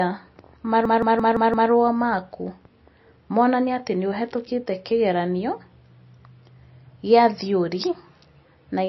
marũa maku monanie atĩ nĩũhĩtũkĩte kĩgeranio gĩa theory na